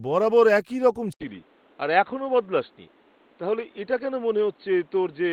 বরাবর একই রকম ছিলি আর এখনও বদলাস নি, তাহলে এটা কেন মনে হচ্ছে তোর যে